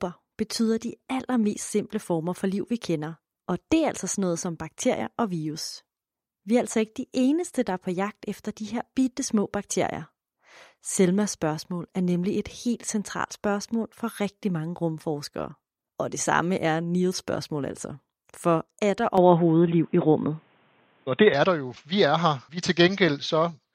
betyder de allermest simple former for liv, vi kender. Og det er altså sådan noget som bakterier og virus. Vi er altså ikke de eneste, der er på jagt efter de her bitte små bakterier. Selmas spørgsmål er nemlig et helt centralt spørgsmål for rigtig mange rumforskere. Og det samme er Niels spørgsmål altså. For er der overhovedet liv i rummet? Og det er der jo. Vi er her. Vi er til gengæld så